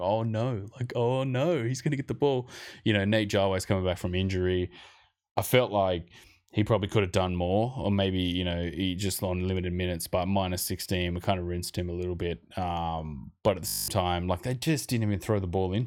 oh no, like oh no, he's going to get the ball. You know, Nate Jawai's coming back from injury. I felt like he probably could have done more, or maybe you know he just on limited minutes. But minus sixteen, we kind of rinsed him a little bit. Um, but at the time, like they just didn't even throw the ball into